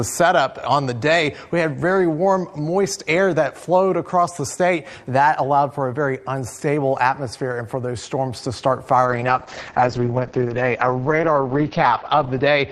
setup on the day. We had very warm, moist air that flowed across the state. That allowed for a very unstable atmosphere and for those storms to start firing up as we went through the day. A radar recap of the day.